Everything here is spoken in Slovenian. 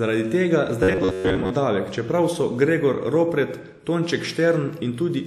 Zaradi tega zdaj plačujemo davek, čeprav so Gregor Ropret, Tonček Štern in tudi